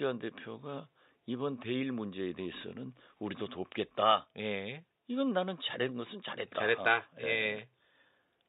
대표가 이번 대일 문제에 대해서는 우리도 돕겠다. 예. 이건 나는 잘한 것은 잘했다. 잘했다. 예. 예.